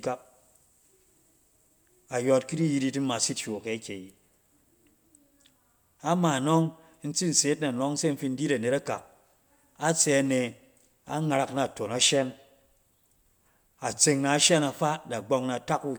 kyikak nyɔɔt kidi yit yit imas yit hywe awo kɛ akɛyi. Ama nɔng in tsin se yit na nɔng se fin di yit anet akak atsɛ ne, angarak naton ashen. A tseng nashen afaa dagbɔng na tak wu